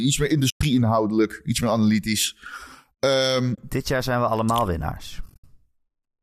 Iets meer industrie inhoudelijk, iets meer analytisch. Ehm, dit jaar zijn we allemaal winnaars